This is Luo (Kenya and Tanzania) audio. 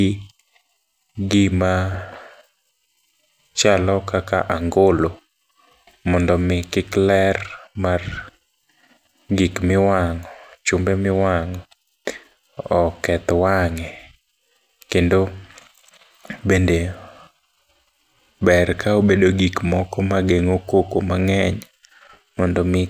gima chalo kaka angolo mondo mi kik ler mar gik miwang'o, chumbe miwang'o oketh wang'e, kendo bende ber ka obedo gikmoko mang'eng'o koko moko mang'eny mondomi